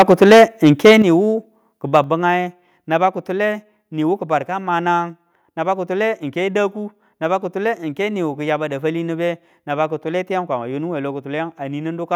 kitule ng ke niwu kibau bingaiye naba kitule niwu ki badu ka ma nangang, naba kitule ng ke niwu kiyabada fali nibiye, naba kitule tiyangu kwama yonin we loki kutule a ninin dukanu,